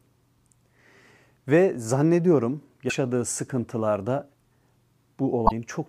Ve zannediyorum yaşadığı sıkıntılarda bu olayın çok